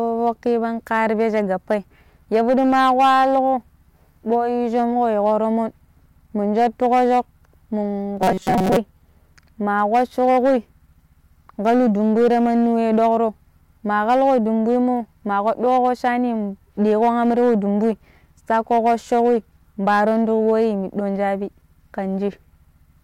foƙƙi pan ƙa̱ ar peje gappai yapini ma kpaluƙo bwei cwamƙo yiiko romon mun chattu kochok mun koccon kui ma koccuko kui kalu dumbui ta mandi wei dokro ma kaluƙo dumbui mun ma koccuko koccani diiƙon am tuƙu dumɓui mo sako kocco kui ɓa̱a̱ron ta bwei miɗɗon chaaɓi ƙan cee.